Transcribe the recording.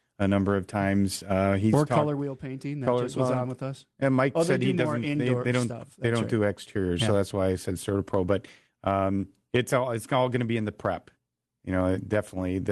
a number of times. Uh, he's or talk, color wheel painting that color, just was well, on with us. And Mike oh, said he doesn't. They, they, don't. Stuff. They that's don't right. do exterior, yeah. so that's why I said Certapro. But um, it's all it's all going to be in the prep you know, definitely